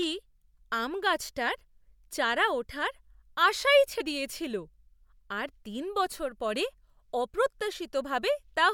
আম গাছটার চারা ওঠার আশাই ছেড়ে দিয়েছিল, আর তিন বছর পরে অপ্রত্যাশিতভাবে তা